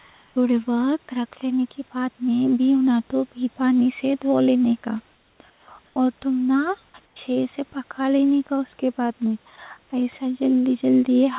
تھوڑے وقت رکھ لینے کی بعد میں، بھی ہونا تو بھی پانی سے دھو لینے کا۔ اور تمناں اچھے سے پکا لینے کا۔ اس کے بعد میں، ایسے جلدی جلدی